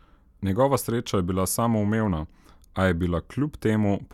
Njegova sreča je bila samoumevna, a je bila kljub temu